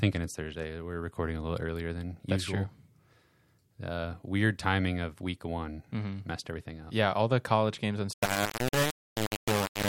thinking it's Thursday. We're recording a little earlier than That's usual. True. Uh, weird timing of week one mm-hmm. messed everything up. Yeah, all the college games on Saturday made me feel like